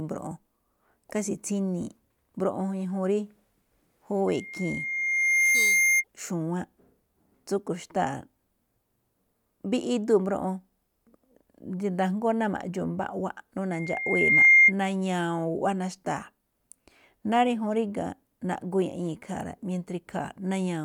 mboꞌon kási̱ tsínii̱. Mbroꞌon ñajuun rí juwee̱ ikhii̱n, xó xu̱wánꞌ tsúꞌkhue̱n xtáa̱, mbiꞌi iduu̱ mboꞌon, nda̱a̱ ajngóo ma̱ꞌdxuu̱n mbá aꞌwá, nú nandxaꞌwee̱ máꞌ, na̱ña̱wo̱o̱n guꞌwá ná xtáa̱. Náá rí ñajuun ríga̱, naꞌguii̱ iꞌnii̱ ikhaa̱ mientra ikhaa̱ na̱ña̱wo̱o̱n.